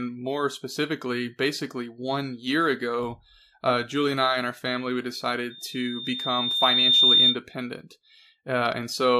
more specifically basically one year ago uh, Julie and I and our family, we decided to become financially independent. Uh, and